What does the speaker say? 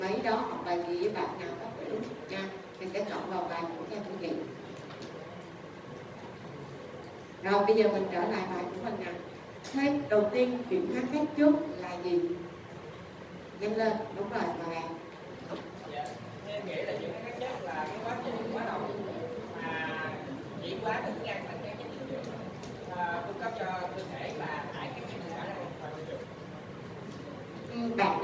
mấy đó học bài gì với bạn nào có phải đúng kiểm thì sẽ cộng vào bài của các anh chị rồi bây giờ mình trở lại bài của mình nè thế đầu tiên chuyển hóa khác trước là gì nhanh lên đúng rồi bà. bạn dạ, là chuyển hóa khác là cái quá trình quá đầu mà chuyển hóa từ thức thành các chất dinh dưỡng cung cấp cho cơ thể và thải các chất dinh dưỡng ừ, bạn